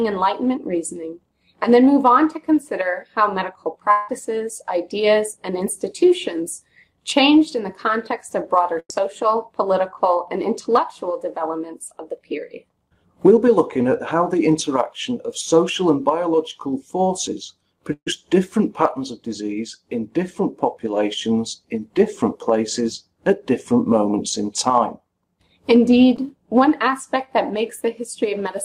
Enlightenment reasoning, and then move on to consider how medical practices, ideas, and institutions changed in the context of broader social, political, and intellectual developments of the period we'll be looking at how the interaction of social and biological forces produce different patterns of disease in different populations, in different places, at different moments in time. Indeed, one aspect that makes the history of medicine